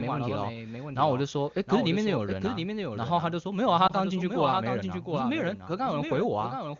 完了，都没没问题咯。然后我就说，哎，可是里面就有人啊。然后他就说没有啊，他刚刚进去过了，没人啊。我说没有人，可刚有人回我啊。